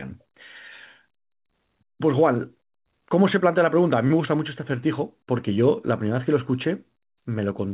Pues Juan, ¿Cómo se plantea la pregunta? A mí me gusta mucho este acertijo porque yo la primera vez que lo escuché me lo contó